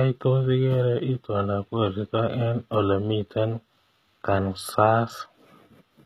toos igeere itondab koristo eng olemiten kansaas